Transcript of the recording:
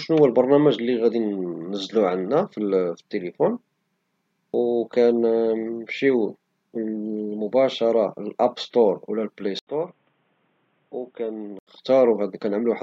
شنو هو البرنامج لي غدي نزلوه عندنا في التيليفون وكنمشيو مباشرة للآبستور او البلايستور وكنختارو كنعملو واحد